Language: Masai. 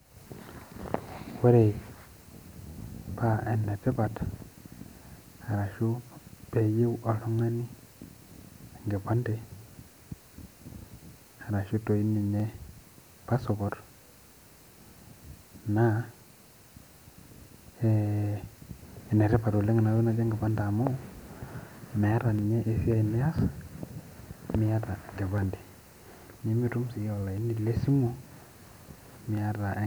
Ore enetipat ahu oeyieu oltungani enkipande ashuvtoi ninye pasipot naa enetipat oleng inatoki naji enkipande amu meeta nye eaiai nias miata enkipande nimitum si olaini le simu miata